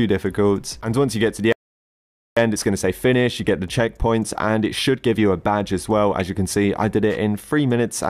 difficult. And once you get to the end, it's going to say finish, you get the checkpoints and it should give you a badge as well. As you can see, I did it in three minutes